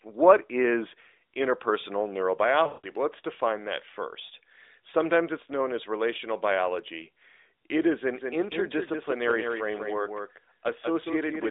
What is interpersonal neurobiology? Well, let's define that first. Sometimes it's known as relational biology. It is an interdisciplinary framework associated with